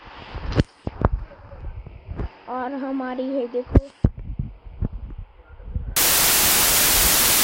और हमारी है देखो